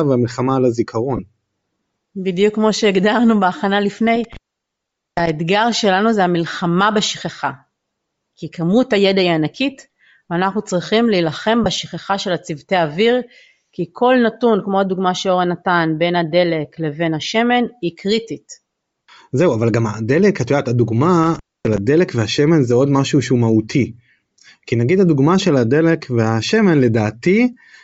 והמלחמה על הזיכרון. בדיוק כמו שהגדרנו בהכנה לפני, שהאתגר שלנו זה המלחמה בשכחה. כי כמות הידע היא ענקית, ואנחנו צריכים להילחם בשכחה של הצוותי אוויר, כי כל נתון, כמו הדוגמה שאורן נתן, בין הדלק לבין השמן, היא קריטית. זהו, אבל גם הדלק, את יודעת, הדוגמה הדלק והשמן זה עוד משהו שהוא מהותי. כי נגיד הדוגמה של הדלק והשמן, לדעתי,